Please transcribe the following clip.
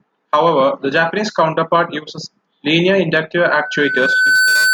However, the Japanese counterpart uses linear-inductive actuators instead of